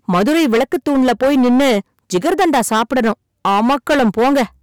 மதுரை விளக்குத் தூண்ல போய் நின்னு ஜிகர்தண்டா சாப்பிடணும், அமர்க்களம் போங்க.